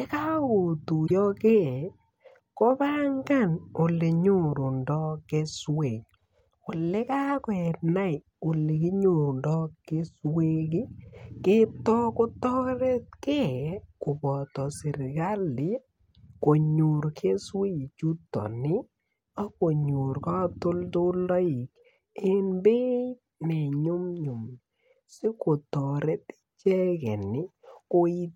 kagotuyo ge kopangan Ole nyorundoi keswek Olon kagenai Ole kinyorundoi keswek kotoret ge koboto serkali konyor keswechuto ak konyor katoldoleywek en beit ne nyumnyum asi kotoret icheget koityi